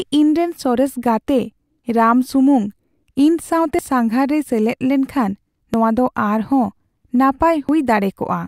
ᱤᱧᱨᱮᱱ ᱥᱚᱨᱮᱥ ᱜᱟᱛᱮ ᱨᱟᱢ ᱥᱩᱢᱩᱝ, ᱤᱧ ᱥᱟᱶᱛᱮ ᱥᱟᱸᱜᱷᱟᱨ ᱨᱮᱭ ᱥᱮᱞᱮᱫ ᱞᱮᱱᱠᱷᱟᱱ ᱾ ᱱᱚᱶᱟ ᱫᱚ ᱟᱨᱦᱚᱸ ᱱᱟᱯᱟᱭ ᱦᱩᱭ ᱫᱟᱲᱮ ᱠᱚᱜᱼᱟ ᱾